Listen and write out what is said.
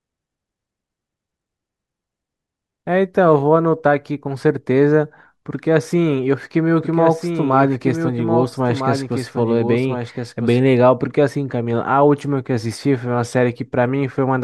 É, então, eu vou anotar aqui com certeza, porque assim, eu fiquei meio que mal acostumado em questão de gosto, mas acho que essa que você falou é bem, é bem legal, porque assim, Camila, a última que eu assisti foi uma série que pra mim foi uma